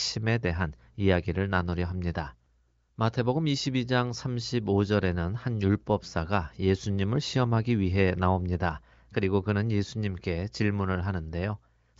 핵심에 대한 이야기를 나누려 합니다. 마태복음 22장 35절에는 한 율법사가 예수님을 시험하기 위해 나옵니다. 그리고 그는 예수님께 질문을 하는데요.